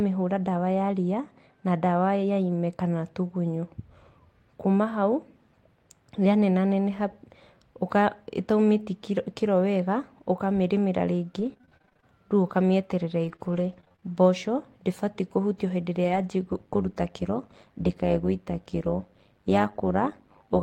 ũkamĩhũra ndawa ya riya na ndawa ya ime kana ya tũgunyũ. Kuma hau yanenaneneha ĩtaumĩtie kĩro wega ũkamĩrĩmĩra rĩngĩ rĩu ũkamĩeterera ĩkũre. Mboco ndĩbatiĩ kũhutio hĩndĩ ĩrĩa yajia kũruta kĩro, ndĩkae gũita kĩro. Yakũra